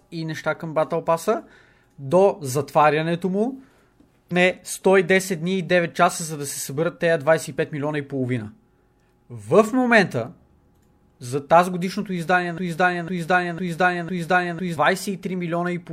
и неща към Battle Pass до затварянето му отне 110 дни и 9 часа, за да се съберат тези 25 милиона и половина. В момента за тази годишното издание на 23 милиона и